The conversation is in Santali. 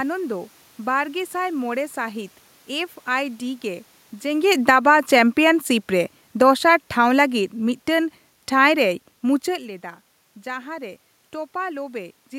ᱟᱱᱚᱱᱫᱚ ᱵᱟᱨᱜᱮᱥᱟᱭ ᱢᱚᱲᱮ ᱥᱟᱹᱦᱤᱛ ᱮᱯᱷᱹᱟᱭᱹᱰᱤ ᱜᱮ ᱡᱮᱜᱮᱫ ᱫᱟᱵᱟ ᱪᱮᱢᱯᱤᱭᱚᱱᱥᱤᱯ ᱨᱮ ᱫᱚᱥᱟᱨ ᱴᱷᱟᱣ ᱞᱟᱹᱜᱤᱫ ᱢᱤᱫᱴᱟᱝ ᱴᱟᱭ ᱨᱮᱭ ᱢᱩᱪᱟᱹᱫ ᱞᱮᱫᱟ, ᱡᱟᱸᱦᱟ ᱨᱮ ᱴᱳᱯᱟᱞᱳᱵᱷᱼᱮ